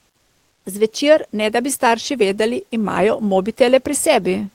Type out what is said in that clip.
Zvečer, ne da bi starši vedeli, imajo mobitele pri sebi.